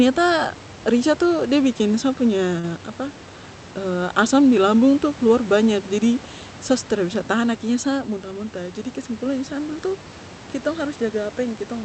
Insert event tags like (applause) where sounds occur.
ternyata rica itu de bikin sa punya apa (hesitation) asam di lambung tuh keluar banyak jadi sa su tara bisa tahan akhirnya sa muntah muntah jadi kesimpulan yang sa ambil tuh kitong harus jaga apa yang kitong